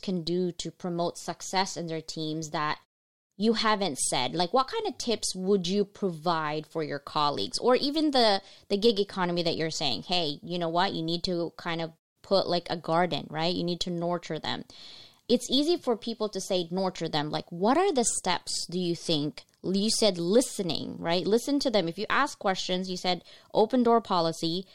can do to promote success in their teams that you haven't said? Like what kind of tips would you provide for your colleagues or even the the gig economy that you're saying, "Hey, you know what? You need to kind of put like a garden, right? You need to nurture them." It's easy for people to say nurture them. Like what are the steps do you think you said listening, right? Listen to them. If you ask questions, you said open door policy,